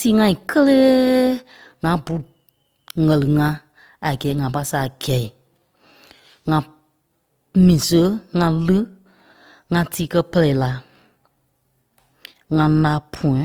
tíi ŋai kélee ŋa bu ɣɛli-ŋa, a gɛɛ ŋa pâi saa gɛi. ŋa mi sia ŋ́a li, ŋa tíi kɛ́ pɛrɛ la, ŋa láa pɔ̃yɛ